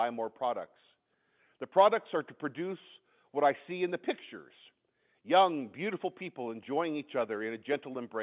more products. The products are to produce what I see in the pictures young, beautiful people enjoying each other in a gentle